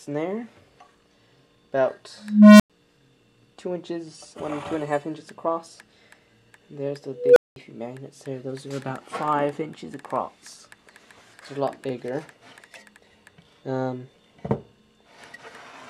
in there. About two inches, one two and a half inches across. And there's the beefy magnets there. Those are about five inches across. It's a lot bigger. Um,